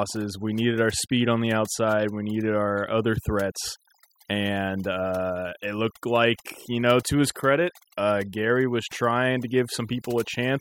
losses. We needed our speed on the outside. We needed our other threats, and uh, it looked like you know, to his credit, uh, Gary was trying to give some people a chance